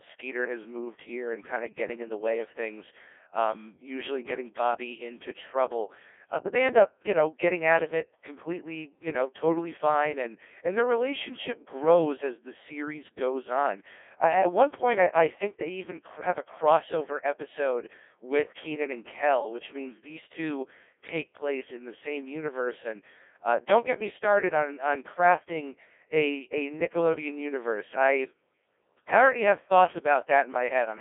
Skeeter has moved here and kind of getting in the way of things, um, usually getting Bobby into trouble. Uh, but they end up, you know, getting out of it completely, you know, totally fine, and and their relationship grows as the series goes on. I, at one point, I, I think they even have a crossover episode with Kenan and Kel, which means these two take place in the same universe and uh, don't get me started on on crafting a a Nickelodeon universe. I I already have thoughts about that in my head on